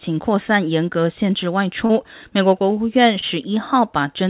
情扩散，严格限制外出。美国国务院十一号把针